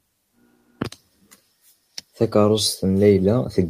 Takeṛṛust n Layla